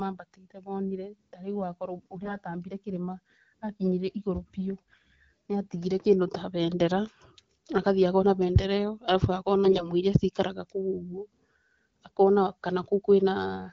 mambatĩte monire. Tarĩu mokorok nĩ atambire kĩrĩma akinyire igũrũ piũ nĩ atigire kĩndũ ta bendera agathiaga na bendera ĩyo arabu agakorwo na nyamũ iria cikaraga kũu ũguo akona kana kũu